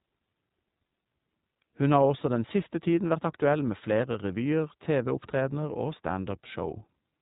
Hun har også den siste tiden vært aktuell med flere revyer, tv-opptredener og stand up-show.